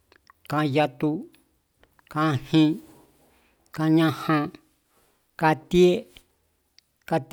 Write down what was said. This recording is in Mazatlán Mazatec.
kan jin, kan ñajan, katíé,